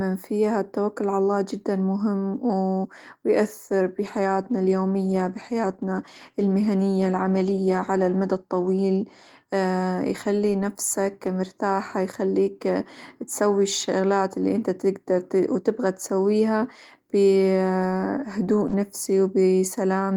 فيها التوكل على الله جدًا مهم، ويؤثر بحياتنا اليومية، بحياتنا المهنية، العملية على المدى الطويل، يخلي نفسك مرتاحة، يخليك تسوي الشغلات اللى أنت تقدر -ت- وتبغى تسويها -ب- بهدوء نفسي وبسلام